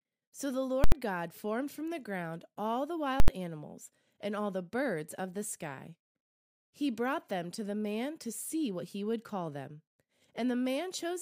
So the Lord God formed from the ground all the wild animals and all the birds of the sky. He brought them to the man to see what he would call them. And the man chose